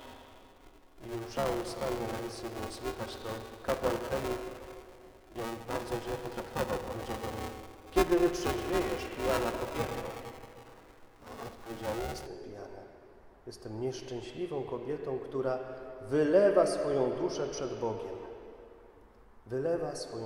i ruszała ustami, ale nic nie było słychać, to kapłan Heli ją bardzo źle potraktował. Powiedział do niej, kiedy wytrzeźwiejesz, pijana kobieto? A ona odpowiedziała, nie jestem pijana. Jestem nieszczęśliwą kobietą, która wylewa swoją duszę przed Bogiem. Wylewa swoją